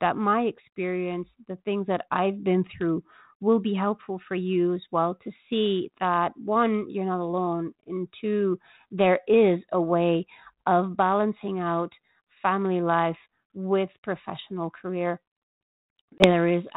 that my experience, the things that I've been through, will be helpful for you as well to see that one, you're not alone, and two, there is a way of balancing out family life with professional career there is